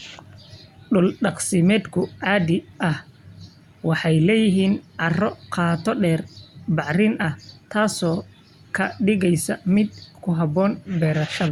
Dhul-daaqsimeedku caadi ahaan waxay leeyihiin carro qoto dheer, bacrin ah, taas oo ka dhigaysa mid ku habboon beerashada.